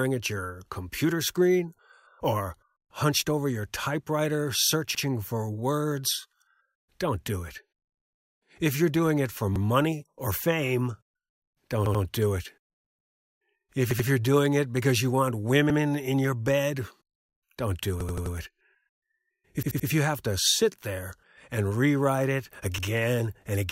at your computer screen or hunched over your typewriter searching for words, don't do it. If you're doing it for money or fame, don't do it. If you're doing it because you want women in your bed, don't do it. If you have to sit there and rewrite it again and